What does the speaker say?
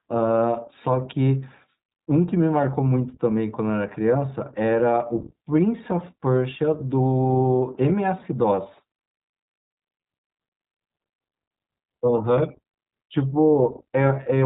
Ah, só que um que me marcou muito também quando eu era criança era o Prince of Persia do MS-DOS. Aham. Tipo, é, é